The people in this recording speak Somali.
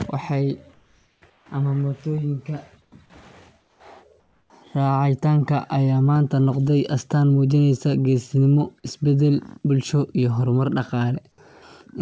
ama mootooyinka raacitaanka ayaa maanta noqday astaan muujinaysa geesinimo, isbeddel bulsho iyo horumar dhaqaale.